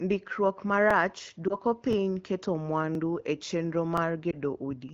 Ndikruok marach duoko piny keto mwandu e chenro mar gedo udi.